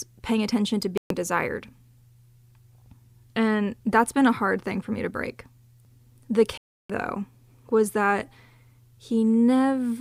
paying attention to being desired. And that's been a hard thing for me to break. The kicker, though, was that he never